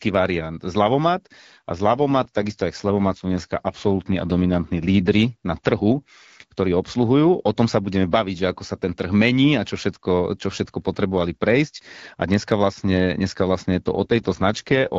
variant Zlavomat. A Zlavomat, takisto aj Slevomat sú dneska absolútni a dominantní lídry na trhu ktorí obsluhujú. O tom sa budeme baviť, že ako sa ten trh mení a čo všetko, čo všetko potrebovali prejsť. A dneska vlastne, dneska vlastne je to o tejto značke,